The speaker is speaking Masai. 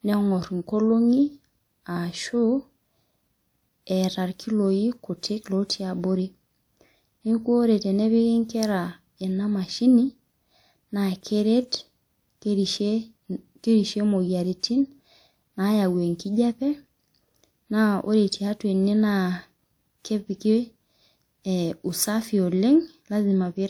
nengor nkolongi ashu eeta nkoloi kutik natii abori neaku ore pepiki nkera enamashini na keret kerishie imoyiaritin nayau enkijape na ore tiatua ene na kepiki isafi oleng